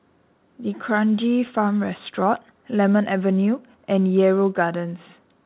D'Kranji Farm Resort Lemon Avenue and Yarrow Gardens